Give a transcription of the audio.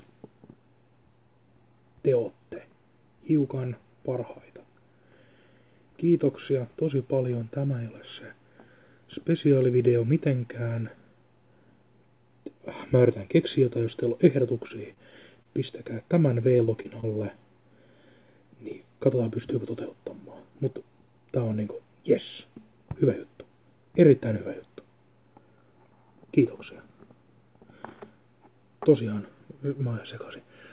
Te ootte hiukan parhaita. Kiitoksia tosi paljon. Tämä ei ole se spesiaalivideo mitenkään. Mä yritän keksiä jotain, jos teillä on ehdotuksia. Pistäkää tämän V-login alle. Katsotaan, pystyykö toteuttamaan. Mutta tämä on niinku, yes, hyvä juttu. Erittäin hyvä juttu. Kiitoksia. Tosiaan, mä oon sekaisin.